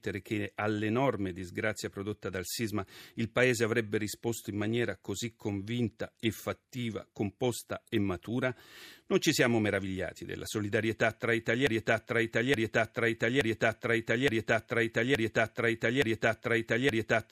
che all'enorme disgrazia prodotta dal sisma il paese avrebbe risposto in maniera così convinta e composta e matura? Non ci siamo meravigliati della solidarietà tra italiani,